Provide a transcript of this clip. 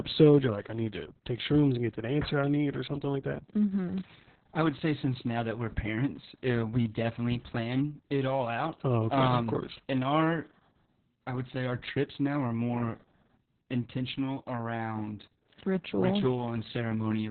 episode, you're like, I need to take shrooms and get that answer I need or something like that? Mm-hmm. I would say since now that we're parents, uh, we definitely plan it all out. Oh, okay, um, of course. And our, I would say our trips now are more intentional around ritual, ritual and ceremonial